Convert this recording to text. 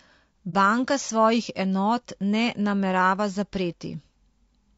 Banka svojih enot ne namerava zapreti.